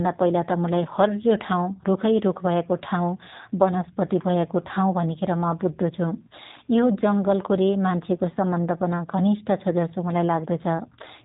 पहिला त मुलाई हर्यो ठाँउ, रुखैरुख भयाको ठाँउ बनस्पती भयाको ठाँउ भनिखेर म बुद्दोछु। यो जंगलको रे मान्छेको सम्बन्ध पन घनिष्ठ छ जसो मुलाई लाग्दो छ ।